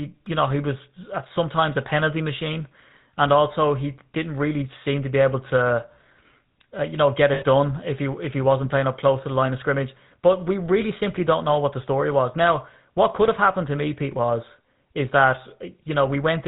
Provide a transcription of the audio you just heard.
you know, he was at sometimes a penalty machine, and also he didn't really seem to be able to, uh, you know, get done if he if he wasn't playing up close to the line of scrimmage. But we really simply don't know what the story was. Now, what could have happened to me, Pete, was is that you know we went